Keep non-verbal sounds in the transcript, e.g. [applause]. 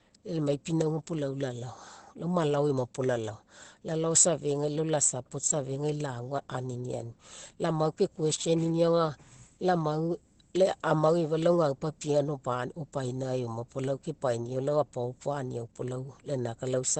emai pinauga puo lau lalao. Lau malao eoma puo lalao, lalao isa afegai la support isa afegai lagu aniniani. Lau amau ke questionia auga, lau amau lau amau eifa lau gau papiega [hesitation] opaina eoma puo lau kepainiau lau apao fa'aniau puo lau lainaka lau isa